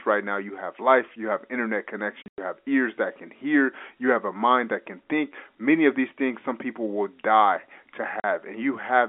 right now, you have life, you have internet connection, you have ears that can hear, you have a mind that can think. Many of these things some people will die to have, and you have